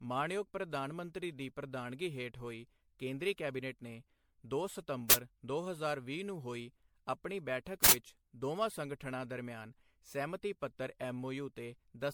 ਮਾਨਯੋਗ ਪ੍ਰਧਾਨ ਮੰਤਰੀ ਦੀ ਪ੍ਰਧਾਨਗੀ ਹੇਠ ਹੋਈ ਕੇਂਦਰੀ ਕੈਬਨਿਟ ਨੇ ਦੋ ਸਤੰਬਰ, ਦੋ ਹਜ਼ਾਰ ਵੀਹ ਨੂੰ ਹੋਈ ਆਪਣੀ ਬੈਠਕ ਵਿੱਚ ਦੋਵਾਂ ਸੰਗਠਨਾਂ ਦਰਮਿਆਨ ਸਹਿਮਤੀ ਪੱਤਰ ਐੱਮਓਯੂ ਤੇ